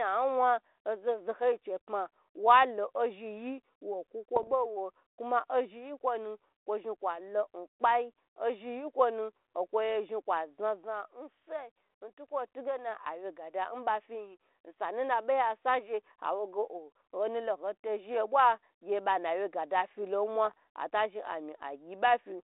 na wan ozo zo yi che wa lo ozhi wo kwu kwo bo wo ozhiyi kwo nu kwo zhi kwa lo kpai ozhi yi kwonu okwo ye zhi kwa zaza nsu ntukwo tugen awye ga da nba fiyi san nabe ya sa zhi ye age age ho o oho mu ye ha to zhi ye bwa gye bana wye ga da filo nmwa at zhi ami agyi bafi